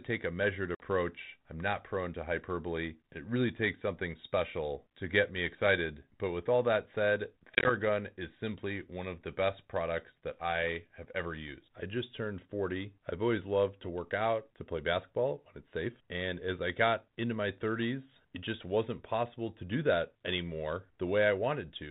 take a measured approach I'm not prone to hyperbole. It really takes something special to get me excited. But with all that said, Theragun is simply one of the best products that I have ever used. I just turned 40. I've always loved to work out, to play basketball when it's safe. And as I got into my 30s, it just wasn't possible to do that anymore the way I wanted to